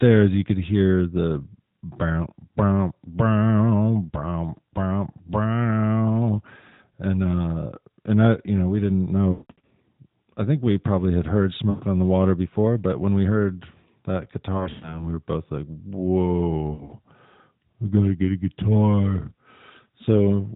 you could hear the bow, bow, bow, bow, bow, bow. And, uh, and I, you know, we didn't know I think we probably had heard Smoke on the Water before, but when we heard that guitar sound, we were both like, whoa, we gotta get a guitar. So